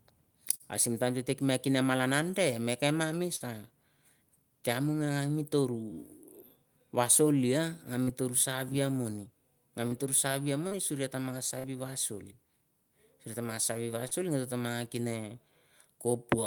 simi tine ate malan ande re ma misa kia mu ni vasulia a vafur saviamoni a vatur saviamoni suri ta vasulia ta ma kina kopoko